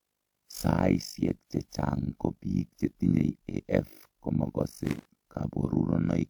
Saaisek chechang' ko biik chetinye AF komakose kaborunoik